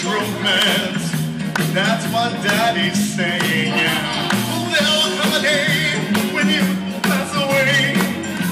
romance That's what daddy's saying yeah. Oh, there'll come a day When you pass away